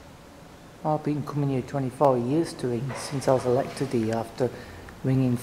I've been coming here 25 years to Ring since I was elected here after ringing